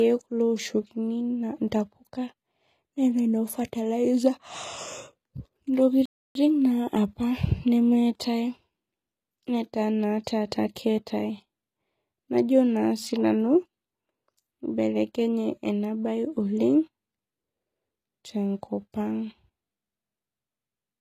ooshikini ntapuka, neetai noo fertiliser ntokitin naapa nemeeta nataa oshi keetae najo na sinanu mbelekenye enabae oleng tenkopang